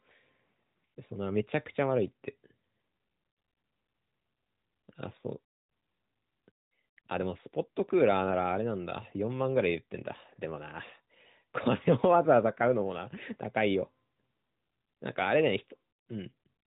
そのめちゃくちゃ悪いって。あ、そう。あ、でもスポットクーラーならあれなんだ。4万ぐらい言ってんだ。でもな、これをわざわざ買うのもな、高いよ。なんかあれだよね、ひと、うん。